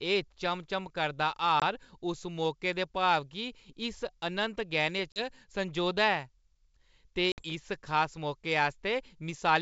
एह् चम-चम करदा हार उस मौके दे भाव गी इस अनंत गैह्‌ने संजोदा ऐ ते उस खास मौके आस्तै मिसाली